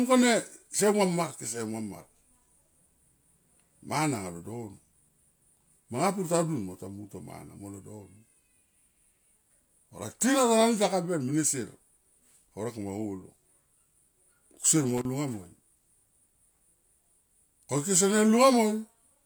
munkane kese uma mar kese uma mar mana nga lo dono manga pur ta dun mo ta mung to mana molo dono, oriat tita nani taka ben mene sier horek mo holo kusier mo lunga moi ko ike sene lunga moi.